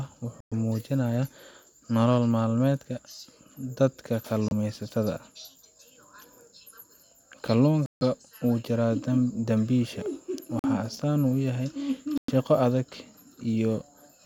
ah wuxuu muujinayaa nolol maalmeedka dadka kalluumaysatada ah. Kalluunka ku jira dambiisha waxay astaan u yihiin shaqo adag iyo